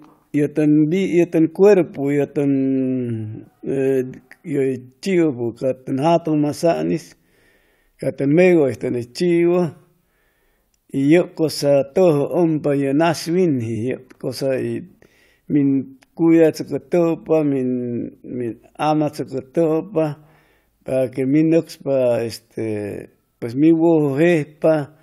tun cuerpu yu tun ye tun chiu ca jatun masan is ca tun megay tun chiwu y yub casa tujumpa yu nas winji cusay min cuyda tsucutupa min min ama tsucutupa paque min nucspa este pues mi wuju jejpa